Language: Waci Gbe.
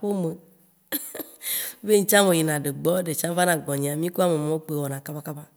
aƒeme be ŋtsã me yina ɖe gbɔ, ɖe tsã vana gbɔ nyea, mì ku amemɔwo kpoa yina kaba kaba,